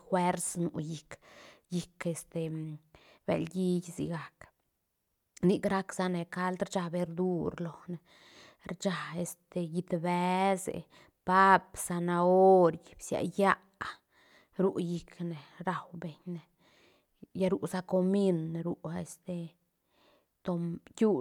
fuers nu llic- llic este bel hiit sigac nic rac sane cald rsha verdur lone rsha este llit besë, paap, sanaori, bsia yä ru llicne raubeñne lla ru sa comín ru este tom bkiush